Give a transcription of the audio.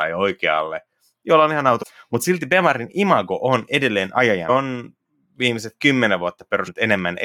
tai oikealle, on ihan Mutta silti Bemarin imago on edelleen ajajan on viimeiset kymmenen vuotta perustunut enemmän